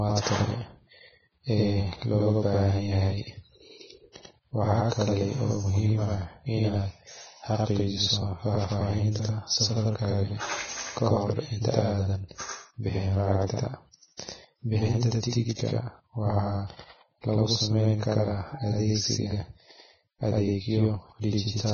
iyi lacagta, waxaa lagu sameeyn karaa adeegyo casri